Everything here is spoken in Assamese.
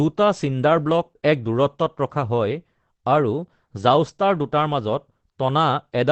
দুটা চিণ্ডাৰ ব্লক এক দূৰত্বত ৰখা হয় আৰু জাউষ্টাৰ দুটাৰ মাজত টনা